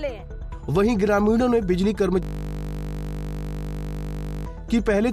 ले वहीं ग्रामीणों ने बिजली कर्मचारियों कि पहले